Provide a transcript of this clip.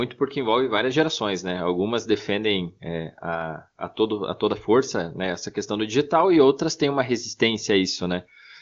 muito porque envolve várias gerações, né? Algumas defendem é, a, a, todo, a toda força né, essa questão do digital e outras têm uma resistência a isso, né?